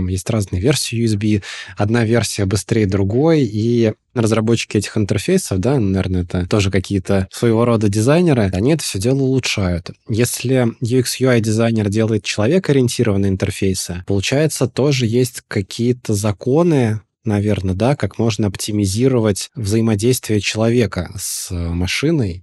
есть разные версии USB, одна версия быстрее другой, и разработчики этих интерфейсов, да, наверное, это тоже какие-то своего рода дизайнеры, они это все дело улучшают. Если UX UI дизайнер делает человек-ориентированные интерфейсы, получается, тоже есть какие-то законы, наверное, да, как можно оптимизировать взаимодействие человека с э, машиной,